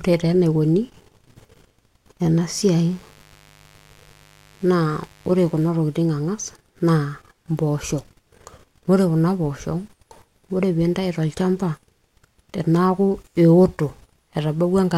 ore taa enaikoni ena siai naa ore kuna tokitin ang'as naa impoosho ore kuna poosho ore piintayu tolchamba tenaaku eoto etabawua